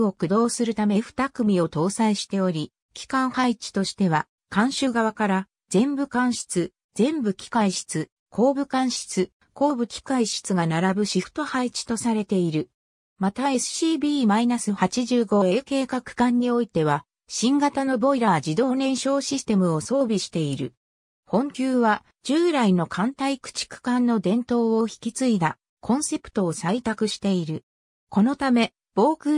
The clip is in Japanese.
を駆動するため2組を搭載しており、機関配置としては、監修側から全部監室、全部機械室、後部監室、後部機械室が並ぶシフト配置とされている。また SCB-85A 計画管においては、新型のボイラー自動燃焼システムを装備している。本級は従来の艦隊駆逐艦の伝統を引き継いだコンセプトを採択している。このため、防空